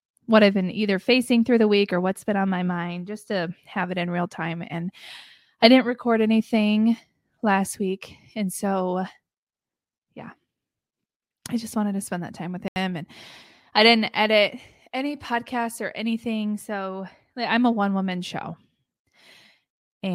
what I've been either facing through the week or what's been on my mind just to have it in real time and I didn't record anything last week and so I just wanted to spend that time with him. And I didn't edit any podcasts or anything. So I'm a one woman show.